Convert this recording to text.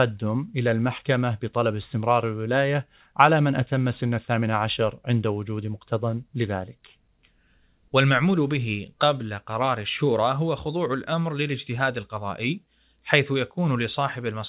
التقدم إلى المحكمة بطلب استمرار الولاية على من أتم سن الثامنة عشر عند وجود مقتضى لذلك والمعمول به قبل قرار الشورى هو خضوع الأمر للاجتهاد القضائي حيث يكون لصاحب